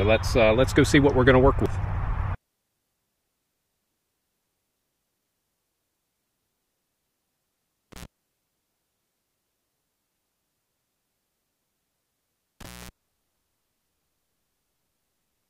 let's, uh, let's go see what we're going to work with.